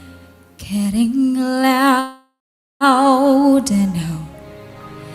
getting loud and